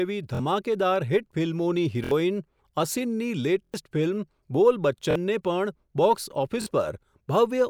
જેવી ધમાકેદાર હિટ ફિલ્મોની હિરોઇન, અસિનની લેટેસ્ટ ફિલ્મ બોલ બચ્ચનને પણ બોક્સઓફિસ પર, ભવ્ય